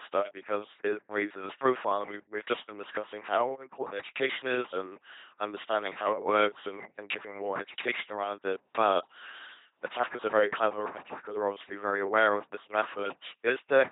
stuff because it raises its profile. And we, we've just been discussing how important education is and understanding how it works and, and giving more education around it. But attackers are very clever and attackers are obviously very aware of this method. Is there